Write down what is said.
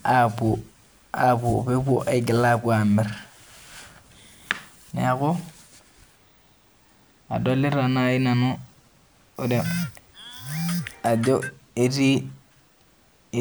apuo amir, neaku adolta nai nanu ajo